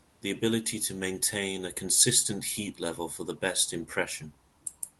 the ability to maintain a consistent heat level for the best impression.